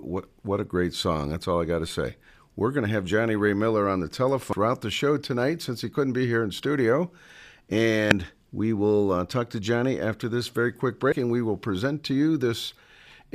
What, what a great song. That's all I got to say. We're going to have Johnny Ray Miller on the telephone throughout the show tonight since he couldn't be here in studio. And we will uh, talk to Johnny after this very quick break, and we will present to you this